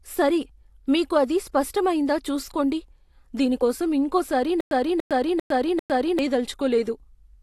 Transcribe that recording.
సరే, మీకు అది స్పష్టమయిందా చూస్కోండి. దీని కోసం ఇంకోసారి చేయదలచుకోలేదు.